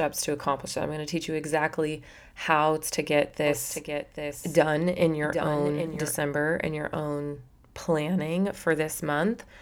steps to accomplish that. I'm going to teach you exactly how to get this done in your own December and your own planning for this month.